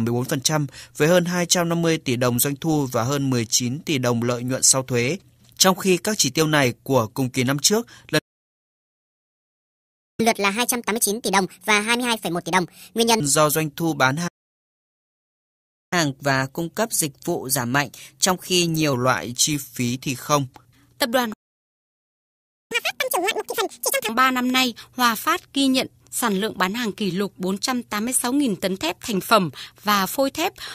14% với hơn 250 tỷ đồng doanh thu và hơn 19 tỷ đồng lợi nhuận sau thuế, trong khi các chỉ tiêu này của cùng kỳ năm trước lần lượt là 289 tỷ đồng và 22,1 tỷ đồng. Nguyên nhân do doanh thu bán hàng và cung cấp dịch vụ giảm mạnh, trong khi nhiều loại chi phí thì không. Tập đoàn Hòa Phát tăng trưởng ngoạn mục thị phần. Chỉ trong tháng 3 năm nay, Hòa Phát ghi nhận sản lượng bán hàng kỷ lục 486.000 tấn thép thành phẩm và phôi thép,